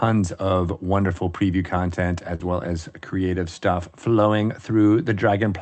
tons of wonderful preview content as well as creative stuff flowing through the Dragon